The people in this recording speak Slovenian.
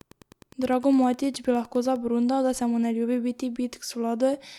Drago Matić bi lahko zabrundal, da se mu ne ljubi biti bitk z vlado